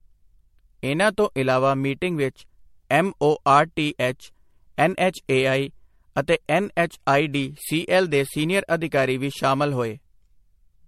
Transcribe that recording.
ਇਨ੍ਹਾਂ ਤੋਂ ਇਲਾਵਾ ਮੀਟਿੰਗ ਵਿੱਚ ਐੱਮਓਆਰਟੀਐੱਚ, ਐੱਨਐੱਚਏਆਈ ਅਤੇ ਐੱਨਐੱਚਆਈਡੀਸੀਐੱਲ ਦੇ ਸੀਨੀਅਰ ਅਧਿਕਾਰੀ ਵੀ ਸ਼ਾਮਲ ਹੋਏ।